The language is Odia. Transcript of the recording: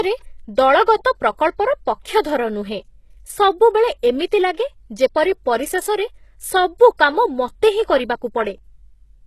ଦଳଗତ ପ୍ରକଳ୍ପର ପକ୍ଷଧର ନୁହେଁ, ସବୁବେଳେ ଏମିତି ଲାଗେ, ଯେପରି ପରିଶେଷରେ ସବୁ କାମ ମୋତେ ହିଁ କରିବାକୁ ପଡ଼େ।